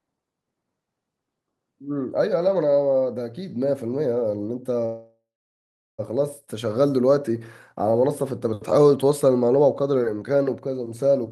مم. ايوه لا ما انا ده اكيد 100% ان انت خلاص انت شغال دلوقتي على منصه فانت بتحاول توصل المعلومه بقدر الامكان وبكذا مثال